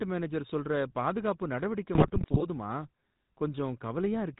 Manager சொல்ற பாதுகாப்பு நடவடிக்கை மட்டும் போதுமா? கொஞ்சம் கவலையா